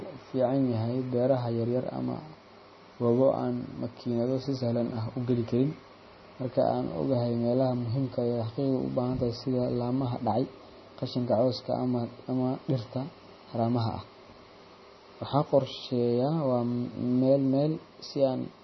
fiican yahay beeraha yaryar ama goobo aan makiinado si sahlan u geli karin. Marka aan ogahay meelaha muhiimka ah ee xaaqidda u baahan sida laamaha dhacay, qashinka cawska ah, ama dhirta haramaha ah waxaan qorsheeyaa meel meel, si aan.